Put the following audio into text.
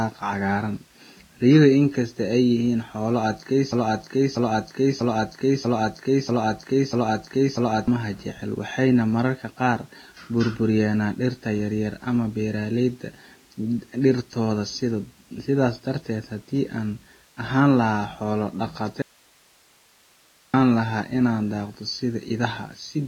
daaqa cagaaran. Riyuhu, in kastoo ay yihiin xoolo adkaysi laamaha jecel, waxayna mararka qaar burburiyaan dhirta yaryar ama beeralayda dhirtooda. Sidaa darteed, haddii aan ahaan lahaa xoolo daqate jeclaan lahaa inaan daaqo sida idaha si